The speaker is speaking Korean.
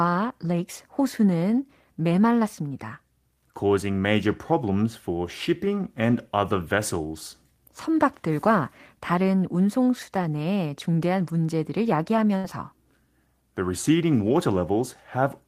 lakes 호수는 메말랐습니다. causing major problems for shipping and other vessels 선박들과 다른 운송 수단에 중대한 문제들을 야기하면서 The receding water levels have